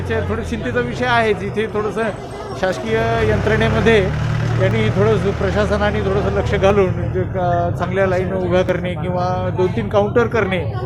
याच्या थोडं चिंतेचा विषय आहे जिथे थोडंसं शासकीय यंत्रणेमध्ये त्यांनी थोडंसं प्रशासनाने थोडंसं लक्ष घालून चांगल्या लाईन उभ्या करणे किंवा दोन तीन काउंटर करणे